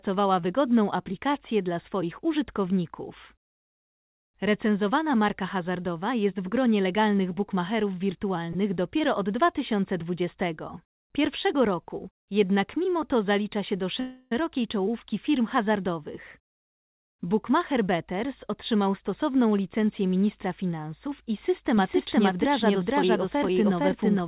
opracowała wygodną aplikację dla swoich użytkowników. Recenzowana marka hazardowa jest w gronie legalnych bookmacherów wirtualnych dopiero od pierwszego roku, jednak mimo to zalicza się do szerokiej czołówki firm hazardowych. Bookmacher Betters otrzymał stosowną licencję ministra finansów i systematycznie wdraża do swojej oferty nowe funkcje.